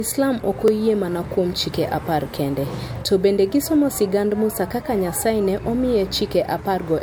Jo-Islam ok oyie mana kuom Chike Apar kende, to bende gisomo sigand Musa kaka Nyasaye ne omiye Chike Apargo